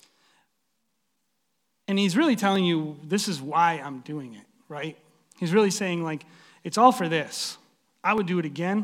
And he's really telling you, this is why I'm doing it, right? He's really saying, like, it's all for this. I would do it again.